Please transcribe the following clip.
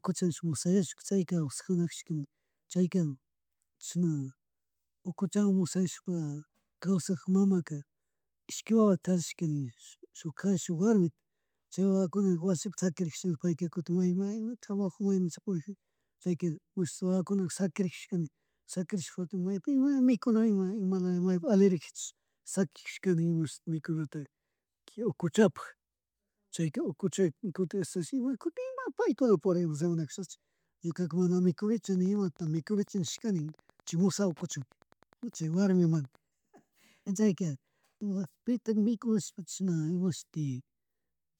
ukucha nish mosayashka chay kawsajunakashka chay kan chishna ukuchawan mosayashpa kawasak mamaka ishki wawata charishka nin shuk kari shuk warmita chay wawakuna wasipi shakirijashi payka kutin ima, ima trabajumu maymunsha purijarka chayka wawakuna shakijashikani, shakishpa kutin ima mikuna, nima ima laya aleri kajichu shakijashka nin imashuti mikunata ukuchapuk, chayka ukucha kutin ashashi ima paykuna purimun rimanakushashi ñuka mana mikunichu nimata mana mikunichu nishkani chay mosan ukucha, chay warmiman chayka pitak mikun nishpa chashna imashuti